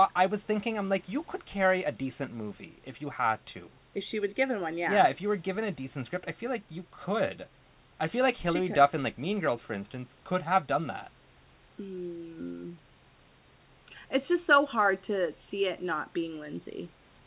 I was thinking, I'm like, you could carry a decent movie if you had to. If she was given one, yeah. Yeah, if you were given a decent script, I feel like you could. I feel like Hilary Duff in like Mean Girls, for instance, could have done that. Mm. It's just so hard to see it not being Lindsay.